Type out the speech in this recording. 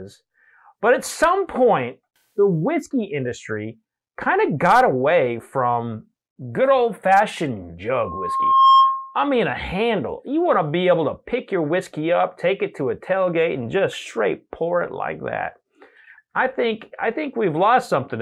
But at some point, the whiskey industry kind of got away from good old-fashioned jug whiskey. I mean, a handle. You want to be able to pick your whiskey up, take it to a tailgate, and just straight pour it like that. I think I think we've lost something